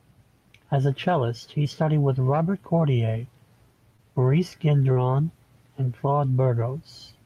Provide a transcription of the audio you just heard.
As a cellist, he studied with Robert Cordier, Maurice Gendron and Claude Burgos.